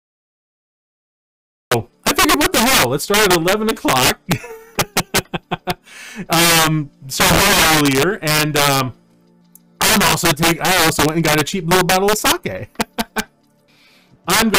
So I figured, what the hell? Let's start at eleven o'clock. um, start a little earlier, and um, I'm also take. I also went and got a cheap little bottle of sake. I'm